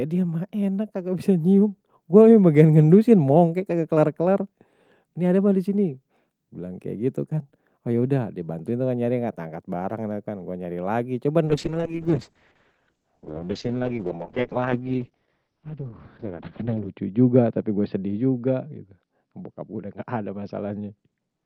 dia mah enak, gak bisa nyium. Gue bagian ngindusin, mongkek ga kelar kelar. Nih ada mah di sini. Kaya gitu kan. Oh yaudah, dibantuin tuh kan nyari angkat angkat bareng. Gue nyari lagi, coba indusin lagi, gus. Gue indusin lagi, gue mongkek lagi. Aduh, kadang kadang lucu juga, tapi gue sedih juga. Bokap gue udah gak ada masalahnye.